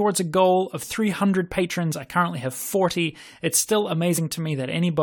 towards a goal of 300 patrons. I currently have 40. It's still amazing to me that anybody